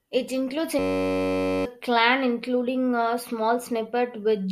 It includes the clan including a small snippet with